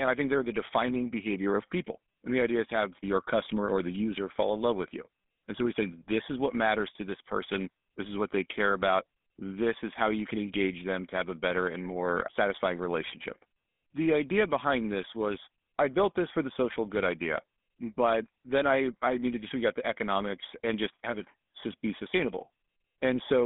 And I think they're the defining behavior of people. And the idea is to have your customer or the user fall in love with you. And so we say, this is what matters to this person. This is what they care about. This is how you can engage them to have a better and more satisfying relationship. The idea behind this was I built this for the social good idea, but then I, I needed to figure out the economics and just have it be sustainable. And so